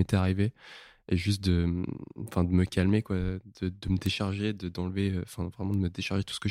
m'était arrivé et juste de, enfin, de me calmer, quoi, de, de me décharger, d'enlever, de, euh, enfin, vraiment de me décharger tout ce que